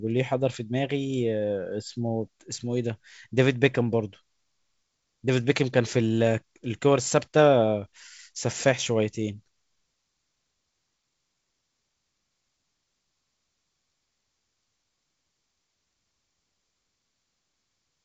وليه حضر في دماغي آه، اسمه اسمه ايه ده ديفيد بيكم برضو ديفيد بيكم كان في ال- الكور الثابتة آه، سفاح شويتين